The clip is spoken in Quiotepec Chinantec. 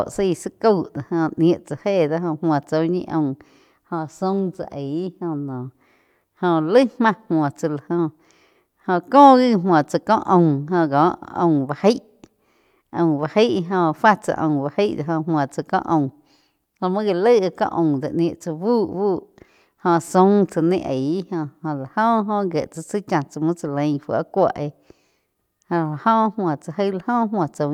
zaí zá cau óho ni tsá éh do óh múo tsá úh ñi aum jóh zaum tsá aig óh noh laig máh maúo tsá la joh, jóh cóh gi múo tsá koh aum cóh aum bá jaig, aum bá gaíh óh fá tsáh aum bá jaig óh múo tsá ko aum jóh muo gá laig ko aum níh tsá bu, bu jóh zaum tsá ni aí jóh oh la oh gíe tsá tsi chá cha muo chá lain fu áh kúo éh jo áh oh muo tsá jai la jo muo tsá uh